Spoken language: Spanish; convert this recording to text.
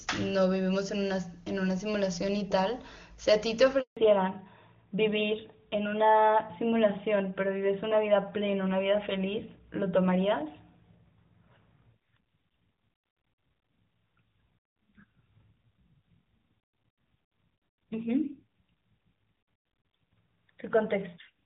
no vivimos en una, en una simulación y tal, si a ti te ofrecieran vivir en una simulación, pero vives una vida plena, una vida feliz, ¿lo tomarías? Ujú. El contexto.